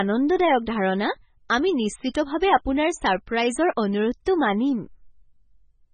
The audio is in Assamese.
আনন্দদায়ক ধাৰণা! আমি নিশ্চিতভাৱে আপোনাৰ ছাৰপ্ৰাইজৰ অনুৰোধটো মানিম।